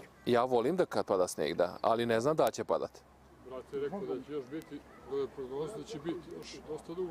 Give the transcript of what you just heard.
Ja volim da kad pada snijeg, da, ali ne znam da će padat. Brat je rekao da će još biti, da će biti još dosta dugo.